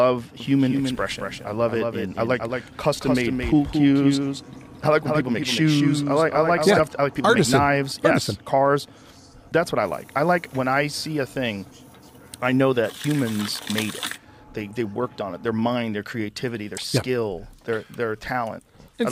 love human expression. I love it in I like custom made pool cues. I like when people make shoes. I like I like yeah. stuff I like people Artisan. make knives, Artisan. yes, cars. That's what I like. I like when I see a thing, I know that humans made it. They they worked on it. Their mind, their creativity, their skill, yeah. their their talent. It's,